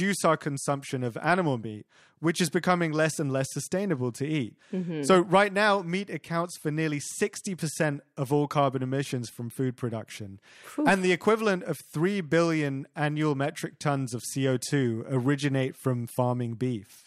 our consumption of animal meat, which is becoming less and less sustainable to eat. Mm-hmm. So, right now, meat accounts for nearly 60% of all carbon emissions from food production and the equivalent of 3 billion annual metric tons of CO2 originate from farming beef.